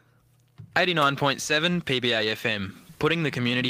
89.7 PBA FM, putting the community